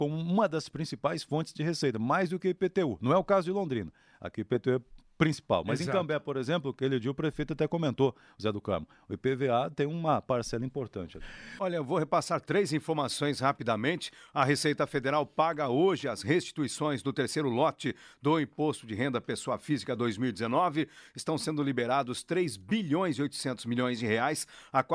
como uma das principais fontes de receita, mais do que IPTU. Não é o caso de Londrina. Aqui IPTU é principal. Mas Exato. em Cambé, por exemplo, aquele dia o prefeito até comentou, Zé do Carmo, o IPVA tem uma parcela importante. Olha, eu vou repassar três informações rapidamente. A Receita Federal paga hoje as restituições do terceiro lote do Imposto de Renda Pessoa Física 2019. Estão sendo liberados 3 bilhões e 800 milhões de reais a